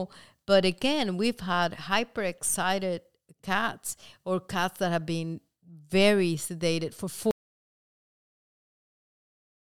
But again, we've had hyperexcited cats or cats that have been very sedated for four